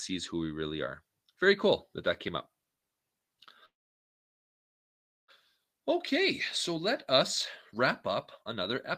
sees who we really are. Very cool that that came up. Okay, so let us wrap up another